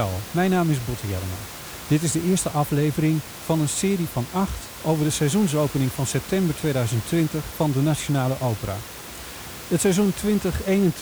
wel? Mijn naam is Botte Jellema. Dit is de eerste aflevering van een serie van acht over de seizoensopening van september 2020 van de Nationale Opera. Het seizoen 2021